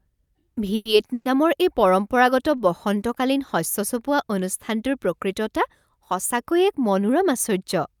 ভিয়েটনামৰ এই পৰম্পৰাগত বসন্তকালীন শস্য চপোৱা অনুষ্ঠানটোৰ প্ৰকৃততা সঁচাকৈ এক মনোৰম আশ্চৰ্য্য।